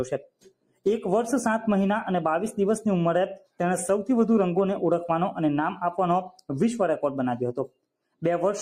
છે એક વર્ષ સાત મહિના અને બાવીસ દિવસની ઉંમરે તેણે સૌથી વધુ રંગોને ઓળખવાનો અને નામ આપવાનો વિશ્વ રેકોર્ડ બનાવ્યો હતો બે વર્ષ